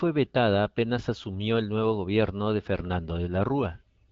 fue vetada apenas asumió el nuevo gobierno de Fernando De la Rúa.